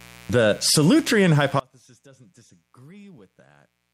the Solutrean hypothesis